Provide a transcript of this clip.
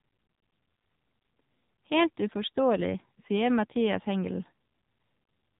- Helt uforståelig , sier Mathias Hengl.